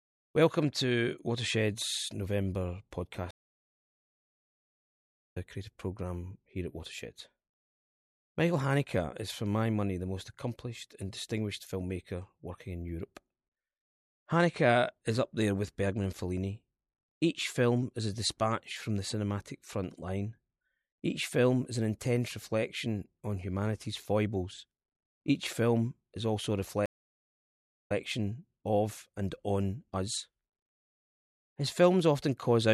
Welcome to Watershed's November podcast. creative programme here at Watershed. Michael Haneke is, for my money, the most accomplished and distinguished filmmaker working in Europe. Haneke is up there with Bergman and Fellini. Each film is a dispatch from the cinematic front line. Each film is an intense reflection on humanity's foibles. Each film is also a reflection of and on us. His films often cause